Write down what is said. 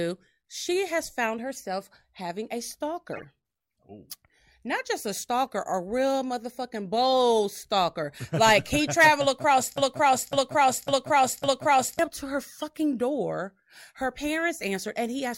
she has found herself having a stalker. Ooh not just a stalker, a real motherfucking bold stalker. Like he traveled across state up to her fucking door. Her parents answered, and he asked,